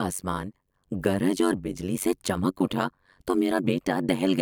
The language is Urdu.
آسمان گرج اور بجلی سے چمک اٹھا تو میرا بیٹا دہل